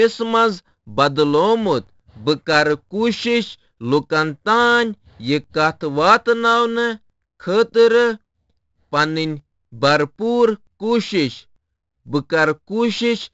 ہوٗنۍ بَناونہٕ آمُت۔ بہٕ کَرٕ مختلف طریقو سۭتۍ لوٗکَن سۭتۍ کتھ باتھ کرنٕچ کوٗشش۔ آواز، اتھن ہٕندۍ سگنل، جسمٕچ پوسچر